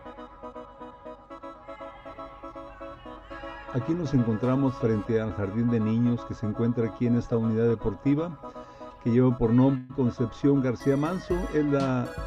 Aquí nos encontramos frente al jardín de niños que se encuentra aquí en esta unidad deportiva que lleva por nombre Concepción García Manso, es la